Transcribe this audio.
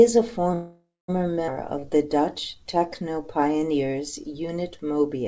is a former member of the Dutch techno-pioneers Unit Moebius.